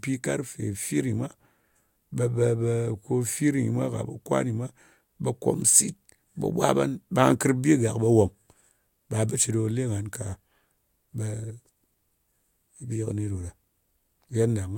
karfe fir nyɨ mwa, ɓe ɓe ɓe ko fir nyɨ mwa, ka ɓe kwan nyɨ mwa ɓe kom sit, ɓe ɓwap'an, ɓa kɨrp bi gak ɓe wòng. Ɗa bɨ ce ɗo le ngan ka, ɓe bi kɨni ɗo ɗa. Yedda nga